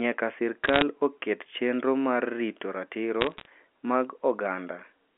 Nyaka sirkal oket chenro mar rito ratiro mag oganda